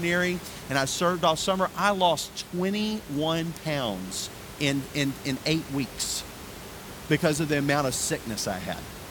missionary and I served all summer, I lost 21 pounds in, in, in eight weeks because of the amount of sickness I had.